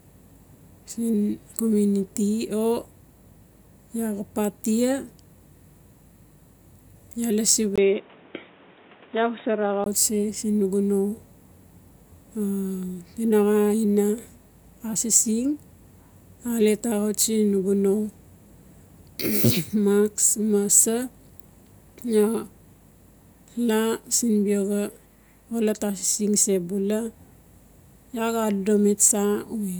Siin komunity o iaa xap atia iaa lasi we iaa xosara axau tsi siin nugu no tinaxa ina asising alet axau tsi nugu no marks ma sa sin biaxa xolot asising seula. Iaa xa adodomi tsa we